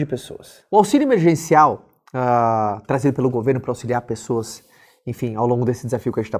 pessoas. O auxílio emergencial uh, trazido pelo governo para auxiliar pessoas, enfim, ao longo desse desafio que a gente está